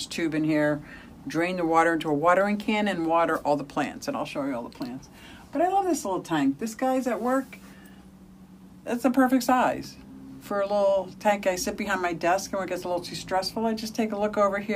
tube in here, drain the water into a watering can and water all the plants. And I'll show you all the plants. But I love this little tank. This guy's at work. That's the perfect size for a little tank. I sit behind my desk and when it gets a little too stressful, I just take a look over